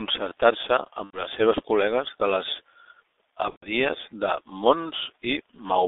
concertar-se les seves col·legues de les abadies de Mons i